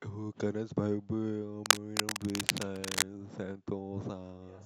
Gardens-by-the-Bay uh Marina-Bay-Sands Sentosa